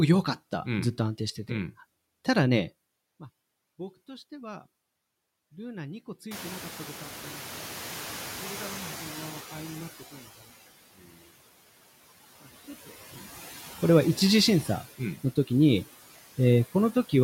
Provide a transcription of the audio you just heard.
く良かった、ずっと安定してて、ただねまあ僕としてはルーナ2個ついてなかったことあったなと思ってそれがまあそのまま灰になってくるのかなっていうところですよ、うまあ、一つはね、うんうん、これは一次審査の時に、うん、えー、この時